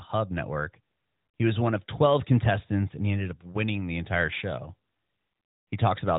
Hub Network. He was one of 12 contestants and he ended up winning the entire show. He talks about